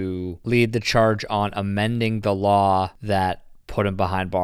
to lead the charge on amending the law that put him behind